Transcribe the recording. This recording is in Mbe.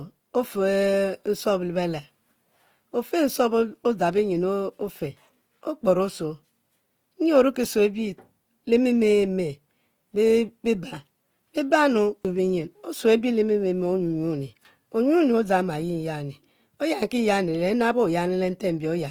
ofe nsuom le beleb. ofw nsuom odzang binyin ofe okper osuo nyi oriki sue bi li me-me-me biban, banu, osue bi le me-me-me onyi yani onyi odzang oma yinyam, oyanki yam le nebue oyani le ntembie